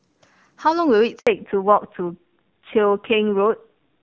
how long will it take to walk to Cheow Keng Road